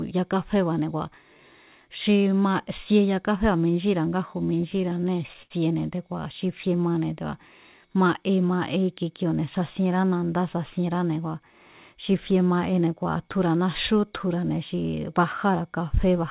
yakáféba̱ne̱ kua̱ xi ma'e sie yakáféba̱ minchíra̱a ngáju̱ michíra̱nee̱ siene̱ te̱ku̱a̱ xi fie mane̱ te̱ku̱a̱ ma'e ma'e kikioo̱ne̱ sasienrá nandá sasienráne̱ kua̱ xi fie ma'ene̱ kua̱ tjura̱ naxú tjura̱ xi bajára̱ kafe